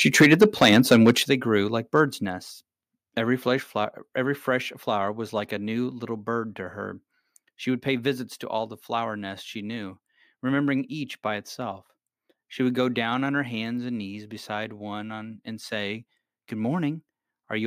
She treated the plants on which they grew like birds' nests. Every fresh, flower, every fresh flower was like a new little bird to her. She would pay visits to all the flower nests she knew, remembering each by itself. She would go down on her hands and knees beside one on, and say, Good morning. Are you